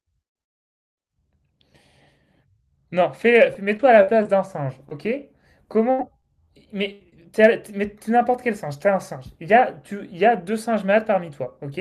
Non, fais, fais- mets-toi à la place d'un singe, ok? Comment... Mais t'es mais t'es n'importe quel singe, t'es un singe. Il y a, tu, il y a deux singes malades parmi toi, ok?